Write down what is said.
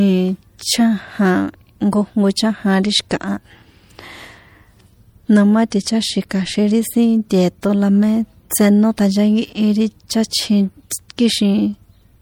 chájan jnkojnko chájan ti xi̱kaha namá ticháxi̱n kja̱xin ti sin nteṭo̱ la mé senó tjanchankíhi ri cháchjin kixin